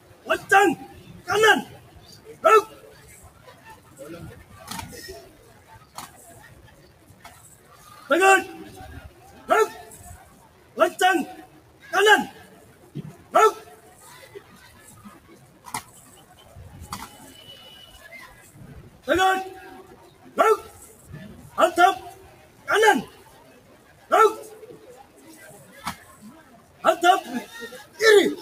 chân cắn lên đứng tăng lên đứng chân cắn